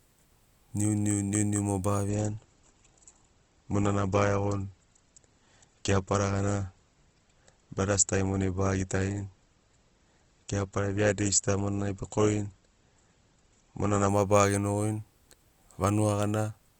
Niuniu niuniu mogo mogo baga veiani monana baga iagoni keapara gana bradas tari monai baga gitarini. Keaparai vira deis ta monai bekorini monana ma baga genogoini vanuga gana